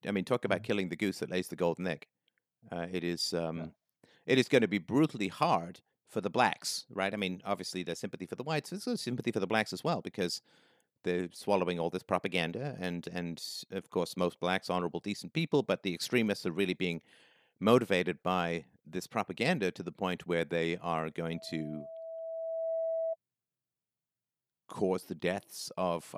I mean, talk about mm-hmm. killing the goose that lays the golden egg. Uh, it is um, yeah. it is going to be brutally hard for the blacks, right? I mean, obviously there's sympathy for the whites, there's sympathy for the blacks as well because they're swallowing all this propaganda, and and of course most blacks honorable, decent people, but the extremists are really being motivated by this propaganda to the point where they are going to cause the deaths of,